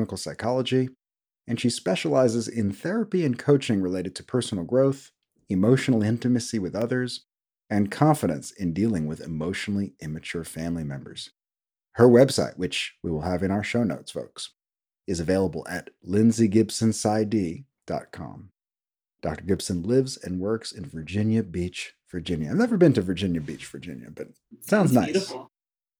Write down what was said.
psychology, and she specializes in therapy and coaching related to personal growth, emotional intimacy with others, and confidence in dealing with emotionally immature family members. Her website, which we will have in our show notes, folks, is available at lindsaygibsonpsyd.com. Dr. Gibson lives and works in Virginia Beach, Virginia. I've never been to Virginia Beach, Virginia, but sounds, nice. Beautiful.